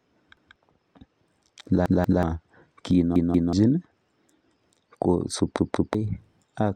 Lasima kinosechini kosipgee ak